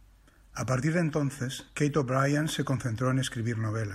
A partir de entonces, Kate O'Brien se concentró en escribir novelas.